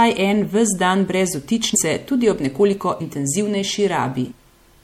en ves dan brez vtičnice tudi ob nekoliko intenzivnejši rabi.